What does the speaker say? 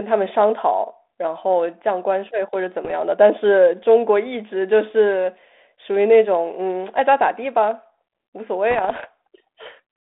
他们商讨，然后降关税或者怎么样的，但是中国一直就是属于那种嗯爱咋咋地吧，无所谓啊。